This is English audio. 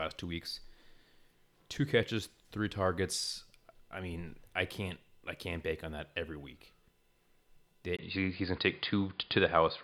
last two weeks, two catches, three targets. I mean, I can't I can't bake on that every week. He's gonna take two to the house